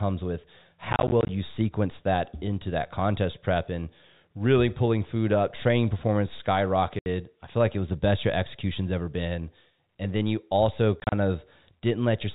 comes with how well you sequence that into that contest prep and really pulling food up. Training performance skyrocketed. I feel like it was the best your execution's ever been. And then you also kind of didn't let